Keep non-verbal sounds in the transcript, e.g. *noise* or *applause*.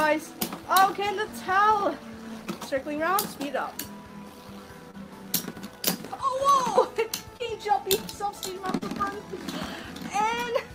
guys. Oh, can the tell? Circling round, speed up. Oh, whoa! *laughs* Game jumpy, self-steady mount for Burnley, And